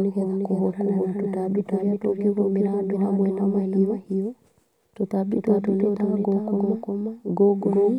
ũũ nĩgetha kũhũrana na tũtambi tũrĩa tũngĩgũmĩra andũ hamwe na mahiũ, tũtambi tũtũ nĩ ta, ngũkũma, ngũngũni